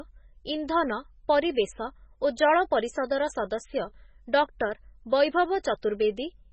ଇନ୍ଧନ, ପରିବେଶ ଓ ଜଳ ପରିଷଦର ସଦସ୍ୟ ଡକ୍ଟର ବୈଭବ ଚତୁର୍ବେଦୀ